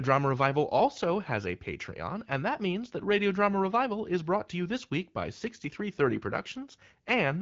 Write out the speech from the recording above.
Drama Revival also has a Patreon, and that means that Radio Drama Revival is brought to you this week by 6330 Productions, Anne,